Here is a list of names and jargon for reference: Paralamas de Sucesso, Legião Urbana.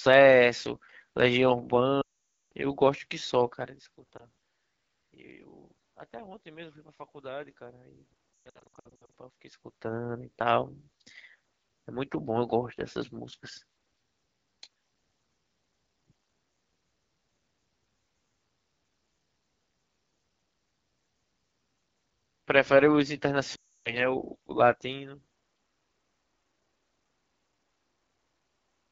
Sucesso, Legião Urbana. Eu gosto que só, cara, de escutar. Eu até ontem mesmo fui pra faculdade, cara, e tinha lá no carro do meu pai, eu fiquei escutando e tal. É muito bom, eu gosto dessas músicas. Prefere os internacionais, né? O, o latino.